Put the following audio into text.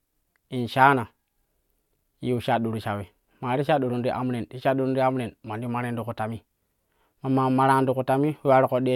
in shaan yiu dadduru shawi, ma ti shadduru to amrim ti shaddiri ti ammin man ti marim tu ku tami, ma maa maram ti ku tami ule ular ƙoɗɗi ye